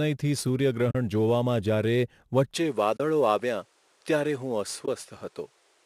ચેન્નઈથી સૂર્યગ્રહણ જોવામાં જ્યારે વચ્ચે વાદળો આવ્યા ત્યારે હું અસ્વસ્થ હતો.